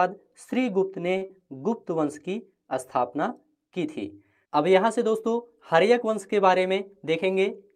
बाद श्रीगुप्त ने गुप्त वंश की स्थापना की थी अब यहाँ से दोस्तों हरियक वंश के बारे में देखेंगे